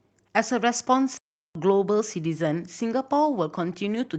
as a responsible global citizen Singapore will continue to